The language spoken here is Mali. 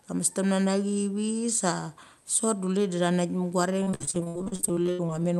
Tha mestemna na chi ivi sa sot du chule da chanek mek da reng da sik muchaves de chule de ngo met da